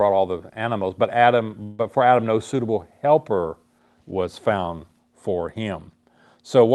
all the animals, but Adam, but for Adam, no suitable helper was found for him. So,